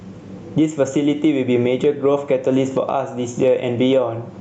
this facility will be major growth catalyst for us this year and beyond